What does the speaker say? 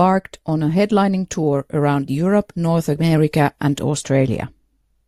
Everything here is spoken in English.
embarked on a headlining tour around Europe, North America and Australia.